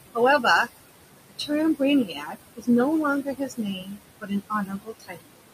However, the term "Brainiac" is no longer his name but an honorable title.